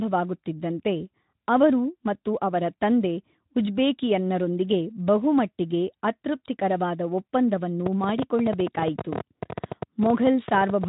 ಆರಂಭವಾಗುತ್ತಿದ್ದಂತೆ, ಅವರು ಮತ್ತು ಅವರ ತಂದೆ ಉಜ್ಬೇಕಿಯನ್ನರೊಂದಿಗೆ ಬಹುಮಟ್ಟಿಗೆ ಅತೃಪ್ತಿಕರವಾದ ಒಪ್ಪಂದವನ್ನು ಮಾಡಿಕೊಳ್ಳಬೇಕಾಯಿತು, ಮೊಘಲ್